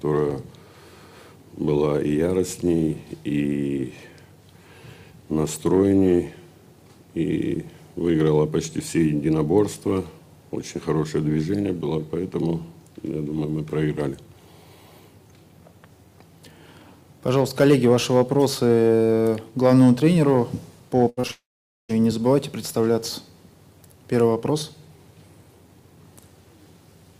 которая была и яростней, и настроенней, и выиграла почти все единоборства. Очень хорошее движение было, поэтому, я думаю, мы проиграли. Пожалуйста, коллеги, ваши вопросы э, главному тренеру по прошедшему и не забывайте представляться. Первый вопрос.